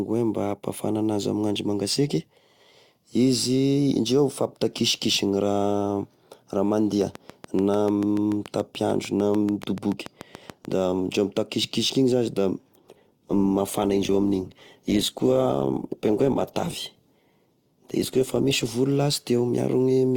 mba hampafana anazy amign'andro mangaseky izy, indreo mifapitakisikiny raha mandeha, na mitapy andro, na midoboky, da indreo mitakisikiky igny zasy da, mafana indreo aminigny!.izy koa pingouins matavy de izy koa efa misy volo latsiteo! miaro,